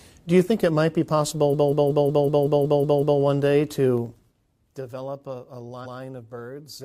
Do you think it might be possible one day to develop a, a line of birds